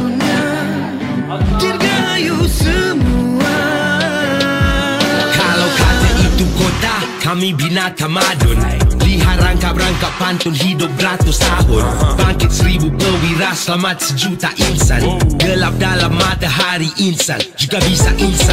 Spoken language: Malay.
Kami bina tamadun. Hey pilihan rangkap-rangkap pantun hidup beratus tahun Bangkit seribu perwira selamat sejuta insan Gelap dalam matahari insan juga bisa insaf